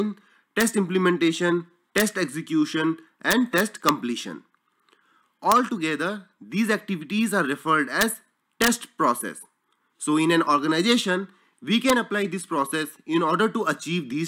test implementation, test execution and test completion. Altogether, these activities are referred as test process. So in an organization, we can apply this process in order to achieve these